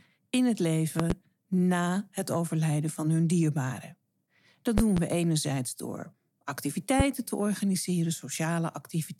in het leven na het overlijden van hun dierbaren. Dat doen we enerzijds door activiteiten te organiseren, sociale activiteiten,